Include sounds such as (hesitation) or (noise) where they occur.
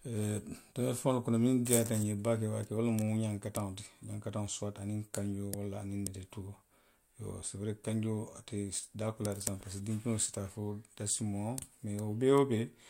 Eee (hesitation) domofeŋolu kono miŋ diiyaata nňe baake baake wo lemu ňankataŋo ti.ňankataŋo suwaati aniŋ kanjoo walla aniŋ netetuo. Iyoo see were kanjoo ate daa koleyaata saayiŋ parisiko a diŋ kiliŋo se taa fo dalasi muwaŋ. Mee wo bee woo bee